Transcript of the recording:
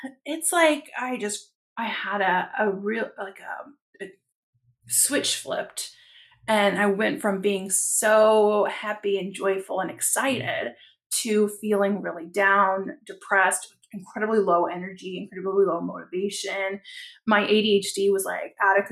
it's like I just I had a a real like a, um, a switch flipped and I went from being so happy and joyful and excited to feeling really down, depressed, incredibly low energy, incredibly low motivation. My ADHD was like out of